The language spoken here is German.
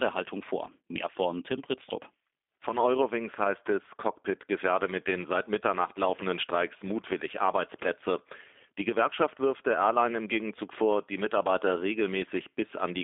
Blockadehaltung vor. Mehr von Tim Pritztrup. Von Eurowings heißt es, Cockpit gefährde mit den seit Mitternacht laufenden Streiks mutwillig Arbeitsplätze. Die Gewerkschaft wirft der Airline im Gegenzug vor, die Mitarbeiter regelmäßig bis an die